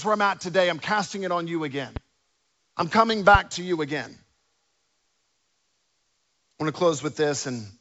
where I'm at today. I'm casting it on you again. I'm coming back to you again. I want to close with this, and